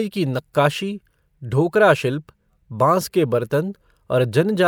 की नक्काशी, ढोकरा शिल्प, बाँस के बर्तन और जनजातीय